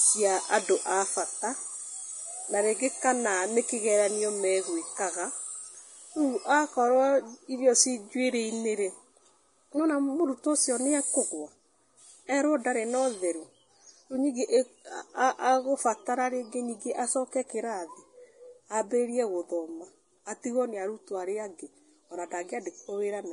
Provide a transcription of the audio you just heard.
cia andũ a bata, na rĩngĩ kana nĩ kĩgeranio megwĩkaga, rĩu akorwo irio ci njuĩrĩ-inĩ rĩ, nĩwona mũrutwo ũcio nĩ ekũgũa. Erwo ndarĩ na ũtheru. Rĩu ningĩ agũbatara rĩngĩ ningĩ acoke kĩrathi, ambĩrĩrie gũthoma atigwo nĩ arutwo arĩa angĩ ona ndangĩandĩkwo wĩra